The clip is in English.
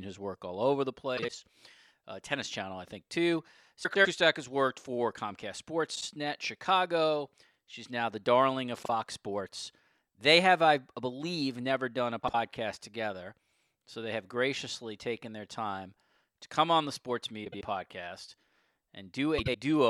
his work all over the place. Uh, Tennis Channel, I think, too. Sarah Kustok has worked for Comcast Sportsnet Chicago. She's now the darling of Fox Sports. They have, I believe, never done a podcast together. So they have graciously taken their time to come on the Sports Media Podcast and do a duo